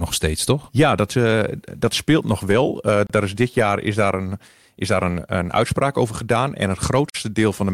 nog steeds, toch? Ja, dat, dat speelt nog wel. daar is dit jaar is daar, een, is daar een, een uitspraak over gedaan. En het grootste deel van de